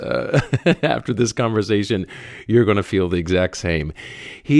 uh, after this conversation, you're going to feel the exact same. He